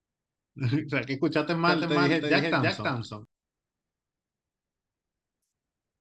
O sea, que escuchaste mal, te dije Jack Dawson.